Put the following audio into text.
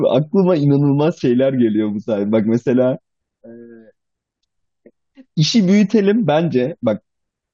aklıma inanılmaz şeyler geliyor bu sayede. Bak mesela e, işi büyütelim bence. Bak